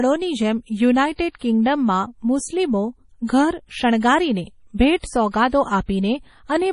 સ્થળોની જેમ, યુનાઇટેડ કિંગડમમાં મુસ્લિમો ઘર શણગારીને, ભેટસોગાદો આપીને અને